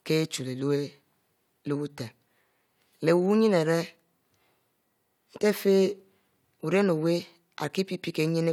kid chu leh butem leh su innu ari ire-entfie su rem wu ari kie pie kie nyin